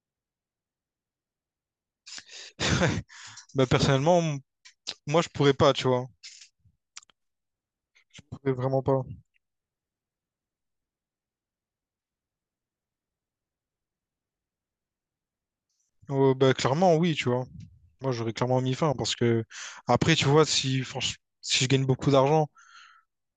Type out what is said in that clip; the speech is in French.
Bah, personnellement, m- moi, je pourrais pas, tu vois. Je pourrais vraiment pas. Euh, bah, clairement, oui, tu vois. Moi, j'aurais clairement mis fin parce que après, tu vois, si, franch- si je gagne beaucoup d'argent,